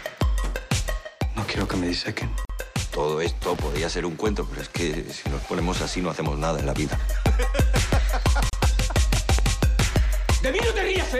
No quiero que me disequen todo esto podría ser un cuento, pero es que si nos ponemos así no hacemos nada en la vida. ¡De mí no te rías, eh!